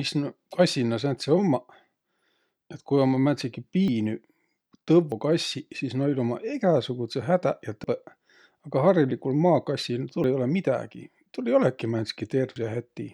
mis kassiq naaq sääntseq ummaq. Et ku ummaq määntsegiq piinüq tõvvokassiq, sis noil ummaq egäsugumadsõq hädäq ja tõbõq, aga hariligul maakassil, tuul ei olõq midägi. Tuul ei olõq midägi. Tuul ei olõki määntsitki tervüsehäti.